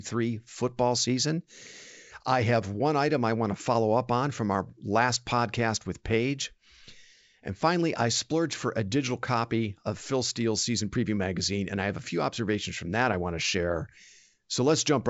football season. I have one item I want to follow up on from our last podcast with Paige. And finally, I splurged for a digital copy of Phil Steele's season preview magazine, and I have a few observations from that I want to share. So let's jump